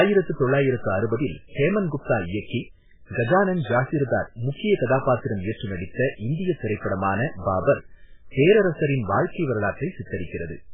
ஆயிரத்து தொள்ளாயிரத்து அறுபதில் ஹேமன் குப்தா இயக்கி, கஜானன் ஜாகிர்தார் முக்கிய கதாபாத்திரம் ஏற்று நடித்த இந்தியத் திரைப்படமான பாபர், பேரரசரின் வாழ்க்கை வரலாற்றை சித்தரிக்கிறது.